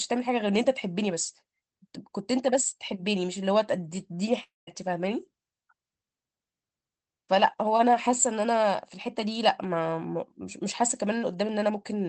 هتعمل حاجه غير ان انت تحبني بس كنت انت بس تحبني مش اللي هو تدي- تديني حاجه انت فاهماني فلا هو انا حاسه ان انا في الحته دي لا ما ما- مش مش حاسه كمان ان قدام ان انا ممكن